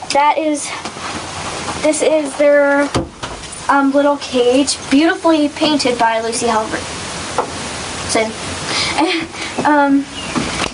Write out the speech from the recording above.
that is, this is their um, little cage, beautifully painted by Lucy So, um,